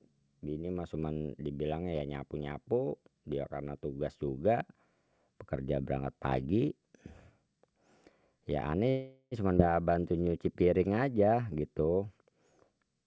jadi ini masuman dibilangnya ya nyapu nyapu dia karena tugas juga pekerja berangkat pagi ya ane cuma bisa bantu nyuci piring saja gitu,